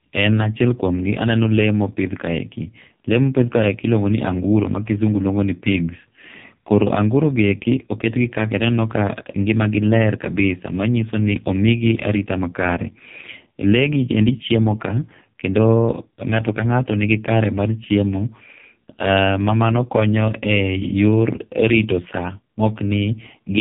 en achiel kuom gi a neno lee ma o pidhi ka e ki lee ma opidh ka e ki iluongo ni anguro ma kisungu luongo ni pigs koro anguro gi e ki oketi gi ka kendo a neno ka ngima gi ler kabisa ma ngiso ni o migi arita ma kare lee gi e ndi chiemo ka kendo ngato ka ngato ni gi kare mar chiemo ma mano konyo e yor rito saa ma ok ni gi